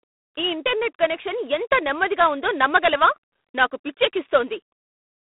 ఈ internet connection ఎంత నెమ్మదిగా ఉందో నమ్మగలవా? నాకు పిచ్చెక్కిస్తోంది!